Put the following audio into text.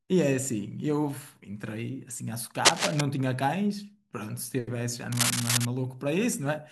E é assim, eu entrei assim à socapa, não tinha cães. Pronto, se tivesse já não era, não era maluco para isso, não é?